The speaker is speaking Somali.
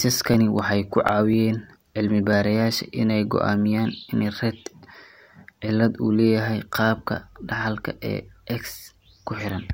Kiisaskani waxay ka caawiyeen cilmi-baarayaasha inay go'aamiyaan in Rett cilad uu leeyahay qaabka dhaxalka ee X ku xiran.